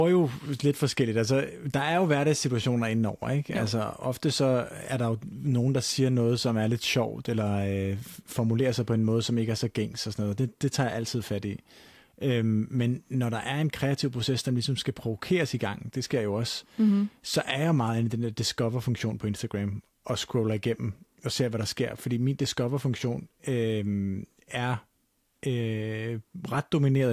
jo lidt forskelligt. Altså, der er jo hverdagssituationer indenover, ikke? Jo. Altså, ofte så er der jo nogen, der siger noget, som er lidt sjovt, eller øh, formulerer sig på en måde, som ikke er så gængs og sådan noget. Det, det tager jeg altid fat i. Øhm, men når der er en kreativ proces, der ligesom skal provokeres i gang, det skal jeg jo også, mm-hmm. så er jeg meget inde i den der discover-funktion på Instagram, og scroller igennem og ser, hvad der sker. Fordi min discover-funktion øh, er øh, ret domineret af